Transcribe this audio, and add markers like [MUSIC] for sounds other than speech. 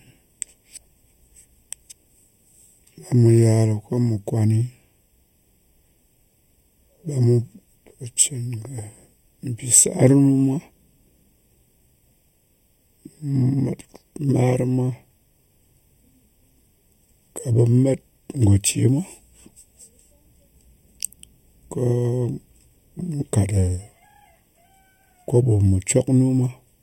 ɓe mu yàl ko mu kwani, ɓe mu pò cɨn kɨ mbì sarnu mwa. Mu pò mar mwa, ka ɓe met ngò ce mwa, ko mù kàt [NOISE] koɓò mu cok nu mwa.